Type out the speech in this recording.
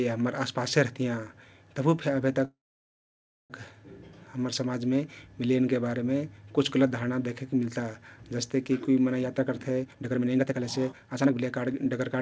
बिलइया हम्मर आसपासे रहतियाँ । तभुफे अभेतक हम्मर समाजमे बिलइयानके बारेमे कुछ गलत धारण देखेक मिल्ता । जस्ते कि कुइ मनै यात्रा करथे डगरमे नेङ्गथे कहलेसे अचानक बिलइया काटगेल, डगर